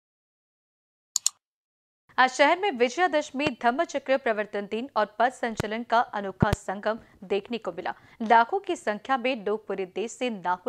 आज शहर में विजयादशमी धम्म चक्र प्रवर्तन दिन और पद संचलन का अनोखा संगम देखने को मिला लाखों की संख्या में लोग पूरे देश से नागपुर